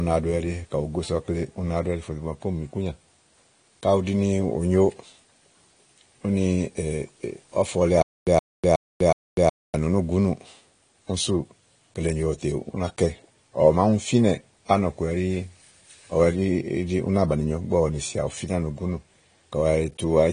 Kayi ù ɖi ni ùnyo úni ɔ̀fɔ le nù núùgúnù ètè ú náá kɛ. Ɔwɛ nàa ɖèe sià, ɔwɛ ú náa za bàni nyo ígbɔ ú na mù ánùgúnu sú. Ígbɔ ɔwɛ née sià, ù finɛ ánùgùnù. Kàyi à tu